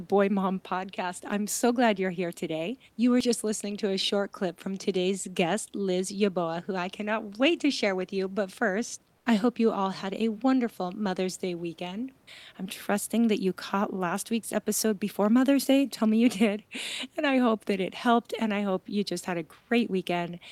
Boy Mom Podcast. I'm so glad you're here today. You were just listening to a short clip from today's guest, Liz Yeboah, who I cannot wait to share with you. But first, I hope you all had a wonderful Mother's Day weekend. I'm trusting that you caught last week's episode before Mother's Day. Tell me you did. And I hope that it helped. And I hope you just had a great weekend.